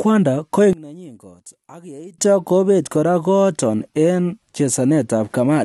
kwanda, koik nenyin kot, ak yeityo kobeet kora kooton en chesanetab kamari